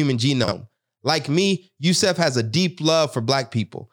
human genome. Like me, Youssef has a deep love for black people.